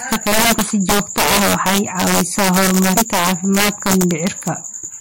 kalluunka si joogto ah waxay caawisaa horumarinta caafimaadka mindhicirka.